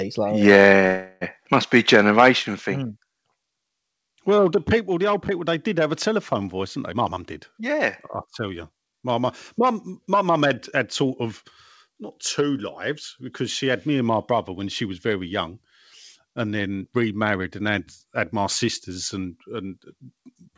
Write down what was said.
It's like, yeah, must be generation thing. Mm. Well, the people, the old people, they did have a telephone voice, didn't they? My mum did. Yeah, I tell you, my mum, my, my mum had had sort of not two lives because she had me and my brother when she was very young, and then remarried and had had my sisters and and